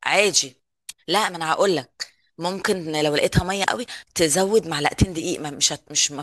عادي لا ما انا هقول لك ممكن لو لقيتها ميه قوي تزود معلقتين دقيق ما مش هت... مش ما